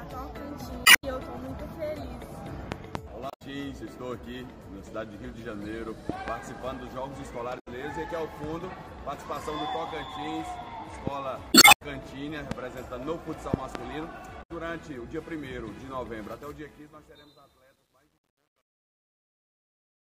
Tocantins e eu estou muito feliz. Olá Tocantins, estou aqui na cidade de Rio de Janeiro participando dos Jogos Escolares Brasileiros e aqui ao fundo participação do Tocantins, escola Tocantins, representando no futsal masculino. durante o dia 1 de novembro até o dia 15, nós teremos atletas, mais de 200 atletas tocantinenses